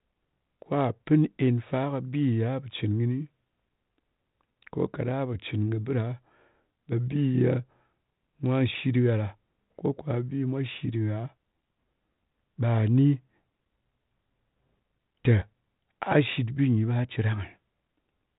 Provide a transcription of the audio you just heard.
kwa pin ēnfa ki biya a pa cin kɨni ko kaɗa a pa cin ki bi ɗa, ɓa biyah mwa shit gha ɗa ko kowa mwa shit gha ɓa ni ta a shit bighi, a cin yaren'eh?